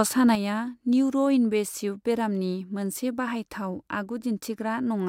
सानायआ neuroinvasive बेरामनि मोनसे बाहायथाव आगुदिन्थिग्रा नङा।